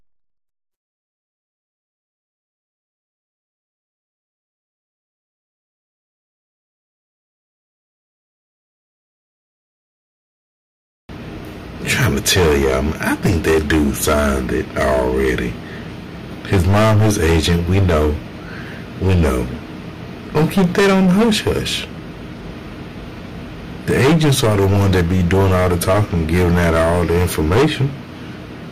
trying to tell y'all, I think that dude signed it already. His mom, his agent, we know. We know. Don't keep that on hush hush. The agents are the ones that be doing all the talking, giving out all the information.